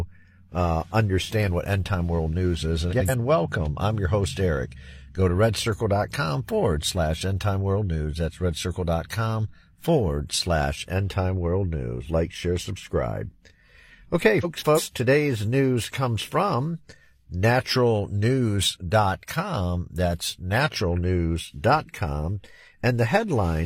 uh, understand what end time world news is. And again, welcome. I'm your host, Eric. Go to redcircle.com forward slash end time world news. That's redcircle.com forward slash end time world news. Like, share, subscribe. Okay, folks, today's news comes from naturalnews.com. That's naturalnews.com. And the headline's